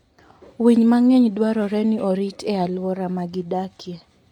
Winy mang'eny dwarore ni orit e alwora ma gidakie.